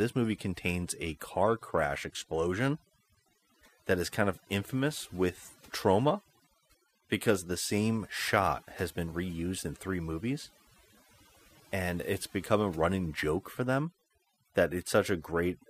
this movie contains a car crash explosion that is kind of infamous with Troma because the same shot has been reused in three movies. And it's become a running joke for them that it's such a great